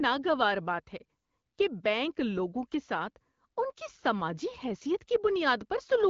ناگوار بات ہے کہ بینک لوگوں کے ساتھ ان کی سماجی حیثیت کی بنیاد پر سلوک